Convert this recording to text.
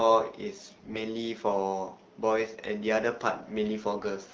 store is mainly for boys and the other part mainly for girls